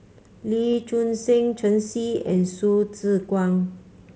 Lee Choon Seng Shen Xi and Hsu Tse Kwang